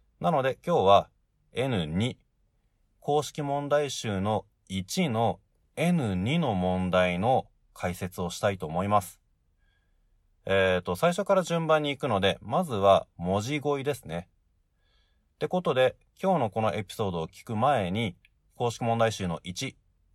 なので今日は N2 公式問題集の1の N2 の問題の解説をしたいと思います。えっ、ー、と、最初から順番に行くので、まずは文字語彙ですね。ってことで、今日のこのエピソードを聞く前に、公式問題集の